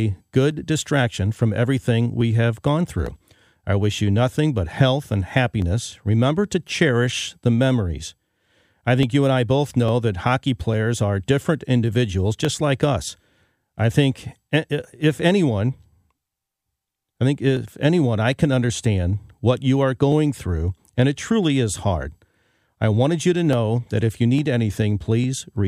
a good distraction from everything we have gone through. I wish you nothing but health and happiness. Remember to cherish the memories. I think you and I both know that hockey players are different individuals just like us. I think eh, eh, if anyone, I think if anyone, I can understand what you are going through, and it truly is hard. I wanted you to know that if you need anything, please